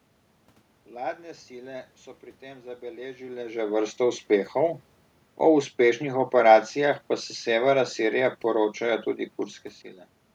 Vladne sile so pri tem zabeležile že vrsto uspehov, o uspešnih operacijah pa s severa Sirije poročajo tudi kurdske sile.